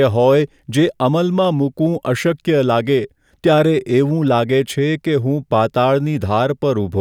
હોય જે અમલમાં મૂકવું અશક્ય લાગે ત્યારે એવું લાગે છે કે હું પાતાળની ધાર પર ઊભો